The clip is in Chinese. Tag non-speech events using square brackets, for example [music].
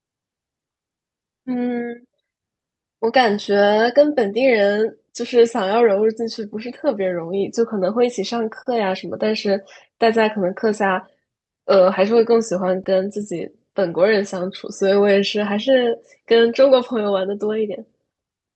[laughs] 嗯，我感觉跟本地人就是想要融入进去不是特别容易，就可能会一起上课呀什么，但是大家可能课下，呃，还是会更喜欢跟自己本国人相处，所以我也是还是跟中国朋友玩的多一点。